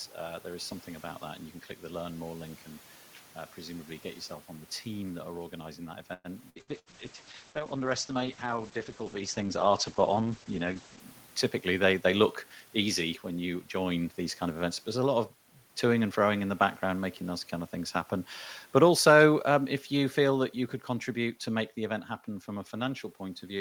uh, there is something about that and you can click the learn more link and uh, presumably get yourself on the team that are organizing that event the, the, it, don't underestimate how difficult these things are to put on you know typically they they look easy when you join these kind of events. But there's a lot of toing and froing in the background, making those kind of things happen. But also, um, if you feel that you could contribute to make the event happen from a financial point of view,